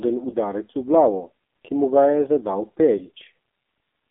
udarec v glavo, ki mu ga je zadal Pejić.